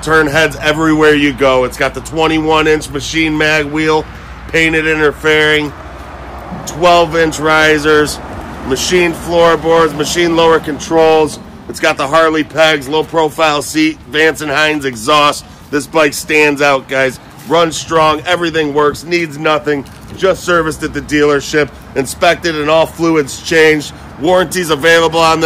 turn heads everywhere you go. It's got the 21-inch machine mag wheel, painted inner fairing, 12-inch risers, machine floorboards, machine lower controls. It's got the Harley pegs, low profile seat, Vance and Hines exhaust. This bike stands out, guys runs strong, everything works, needs nothing, just serviced at the dealership, inspected and all fluids changed. Warranties available on